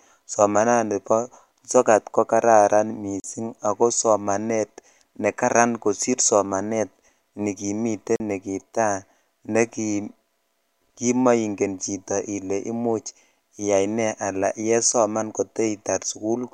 somanani boo sokat ko kararan mising ak ko somanet nekaran kosir somanet nikimiten nikitaa nekimoing'en chito ilee imuch iyai nee alaan yesoman kotitar sukul